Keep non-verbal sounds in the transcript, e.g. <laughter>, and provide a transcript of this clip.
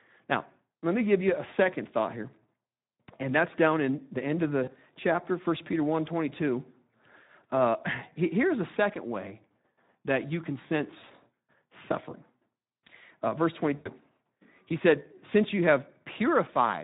Now, let me give you a second thought here. And that's down in the end of the chapter, 1 Peter 1 22. Uh, <clears throat> here's a second way that you can sense suffering. Uh, verse 22, he said, Since you have purified